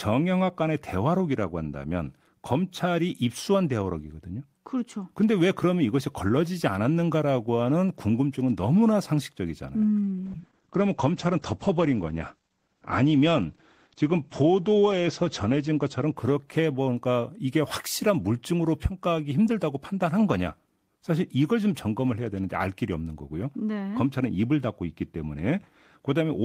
정영학 간의 대화록이라고 한다면 검찰이 입수한 대화록이거든요. 그렇죠. 근데 왜 그러면 이것이 걸러지지 않았는가라고 하는 궁금증은 너무나 상식적이잖아요. 음. 그러면 검찰은 덮어버린 거냐? 아니면 지금 보도에서 전해진 것처럼 그렇게 뭔가 이게 확실한 물증으로 평가하기 힘들다고 판단한 거냐? 사실 이걸 좀 점검을 해야 되는데 알 길이 없는 거고요. 네. 검찰은 입을 닫고 있기 때문에 그다음에